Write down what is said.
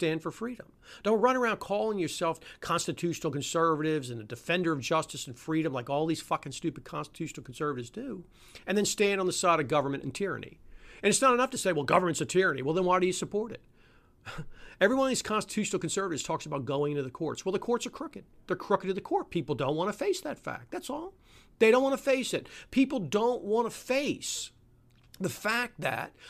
stand for freedom. Don't run around calling yourself constitutional conservatives and a defender of justice and freedom like all these fucking stupid constitutional conservatives do, and then stand on the side of government and tyranny. And it's not enough to say, well, government's a tyranny. Well, then why do you support it? Every one of these constitutional conservatives talks about going to the courts. Well, the courts are crooked. They're crooked to the court. People don't want to face that fact. That's all. They don't want to face it. People don't want to face the fact that